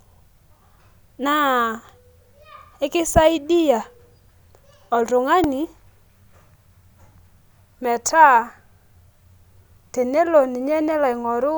naa kisidai oltungani metaa tenelo. Ninye nelo aing'oru